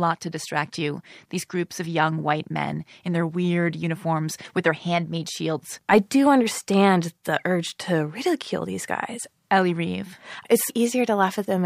lot to distract you, these groups of young white men in their weird uniforms with their handmade shields. I do understand the urge to ridicule these guys. Ellie Reeve. It's easier to laugh at them